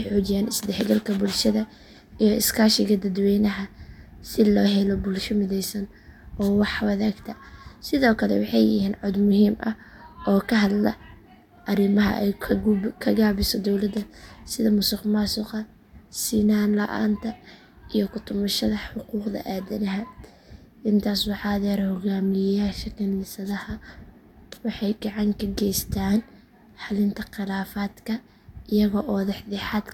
xoojiyaan is dhexgalka bulshada iyo iskaashiga dadweynaha si loo helo bulsho midaysan oo wax wadaagta. Sidoo kale waxay yihiin cod muhim ah oo ka hadla arrimaha ay ka gaabiso dowladda sida musuqmaasuqa, sinaan la’aanta iyo ku tumashada xuquuqda aadanaha. Intaas waxaa dheer hoggaamiyeyaasha kaniisadaha waxay gacan ka geystaan xalinta khilaafaadka iyaga oo dhex dhexaad